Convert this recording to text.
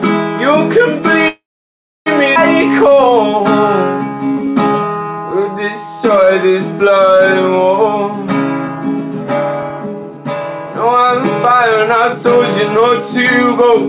You can complete me core Will destroy this blood war No, I'm fine, I told you not to go